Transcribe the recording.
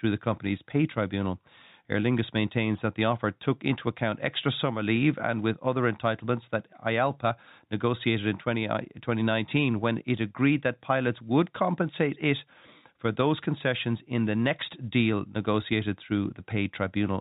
through the company's pay tribunal. Aer Lingus maintains that the offer took into account extra summer leave and with other entitlements that IALPA negotiated in 20, uh, 2019 when it agreed that pilots would compensate it for those concessions in the next deal negotiated through the pay tribunal